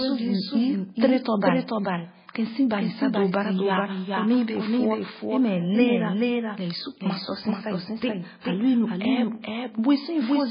wɛɛ zii su zii ù tere tɔ̃ Bani kèn si Ban sa doo Ban yaa kɔ nu i bee fo ee mɛ lɛɛra lɛ i su kunna tɔ̃ sa i dēē a lu i nu ɛɛbu buo sor i fo